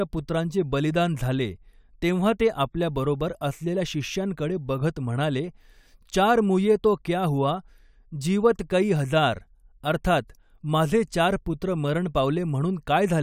पुत्रांचे बलिदान झाले, तेव्हा ते आपल्या बरोबर असलेल्या शिष्यांकडे बघत म्हणाले, चार मूये तो क्या हुआ, जीवत कई हज़ार अर्थात माझे चार पुत्र मरण पावले म्हणून काय